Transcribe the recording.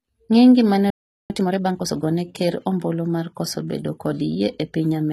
ng'e gimane otimore bang' kosegone ker ombulu mar koso bedo kod yie e piny